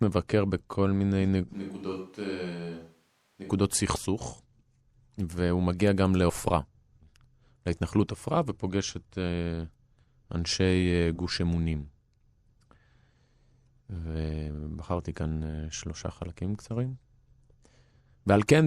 מבקר בכל מיני נקודות, אה, נקודות סכסוך, והוא מגיע גם לעופרה, להתנחלות עופרה, ופוגש את אה, אנשי אה, גוש אמונים. ובחרתי כאן שלושה חלקים קצרים. ועל כן,